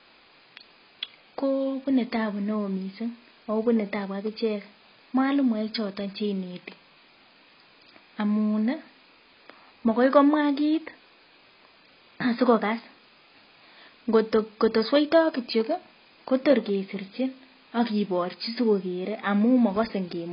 konetabu neon mising akobune tabu akichek mwalimuek choton cheineti amun makoi komwaa kit asikokas kot kotosweita kityo Kotor kesirchin akibarchi. Sigogere amun